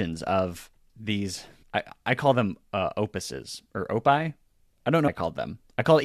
of these. I, I call them uh, opuses or opi. I don't know I called them. I call